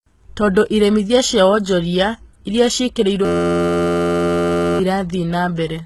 Tondũ iremithia cia wonjoria iria cĩĩkĩrĩirwo irathiĩ na mbere.